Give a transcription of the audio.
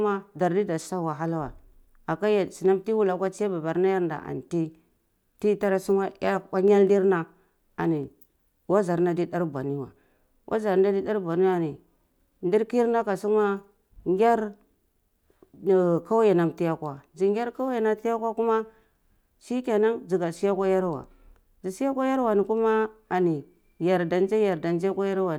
koma dar deyada sa wahala weh apeh yeh sunam tiye wula hahar babarna yarnda antiyi tiyitarsuka eh akwa nyeldi nar ni wazar na di dar mbawani wai wazarna di dar bwani weh ndar kirna ka suwa nyar kawyeh nam tiya kwa nzi ngar kawyeh nam tiya kwa kuma shikenan dzi ka siya kwa yarwa dzi si akwa yarwa ni kuma ani yarda nzai yar da nzai akwa to yarwa